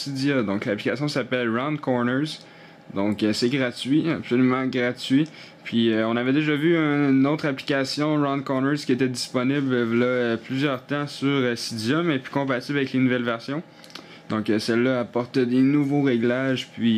Cydia. Donc, l'application s'appelle Round Corners. Donc, euh, c'est gratuit, absolument gratuit. Puis, euh, on avait déjà vu une autre application, Round Corners, qui était disponible euh, là, plusieurs temps sur Cydia, mais puis compatible avec les nouvelles versions. Donc, celle-là apporte des nouveaux réglages, puis